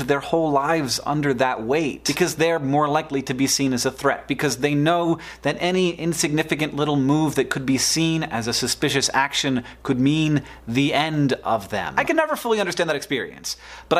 their whole lives under that weight, because they're more likely to be seen as a threat, because they know that any insignificant little move that could be seen as a suspicious action could mean the end of them. I can never fully understand that experience, but I